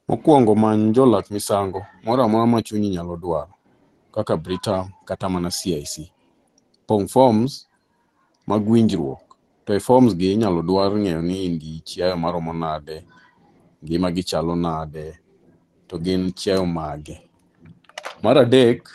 Mokwongo many jolath misango, moramora ma chunyi nyalo dwaro, kaka Britam kata mana CIC. Pong' forms mag winjruok. E forms gi inyalo dwar ngéyo ni in gi chiaye maromo nade, ngimagi chalo nade, to gin chiaye mage. Mar adek,